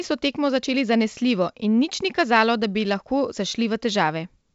so tekmo začeli zanesljivo in nič ni kazalo, da bi lahko zašli v težave.